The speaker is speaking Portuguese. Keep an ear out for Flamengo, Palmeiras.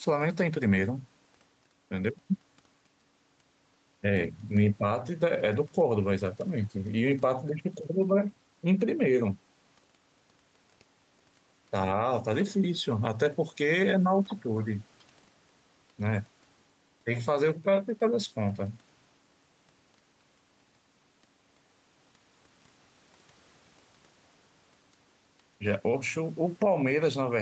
Flamengo está em primeiro. Entendeu? É, o empate da- é do Córdoba, exatamente. E o empate deixa o Córdoba em primeiro. Tá, tá difícil. Até porque é na altitude, né? Tem que fazer o que o cara tem fazer as contas. Já, oxe, o o Palmeiras, na